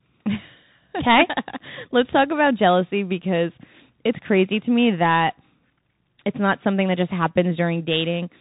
Okay. Let's talk about jealousy because it's crazy to me that it's not something that just happens during dating